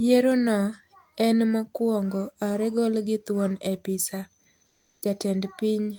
Yiero no en mokwongo aare gol gi thuon e apis jatend piny